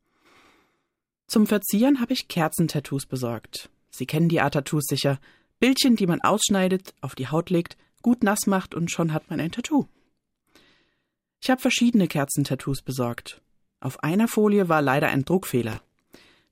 Zum Verzieren habe ich Kerzentattoos besorgt. Sie kennen die Art Tattoos sicher. Bildchen, die man ausschneidet, auf die Haut legt, gut nass macht und schon hat man ein Tattoo. Ich habe verschiedene Kerzentattoos besorgt. Auf einer Folie war leider ein Druckfehler.